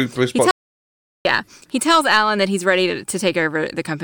Bruce, Bruce Boxleitner. Yeah. He tells Alan that he's ready to, to take over the company,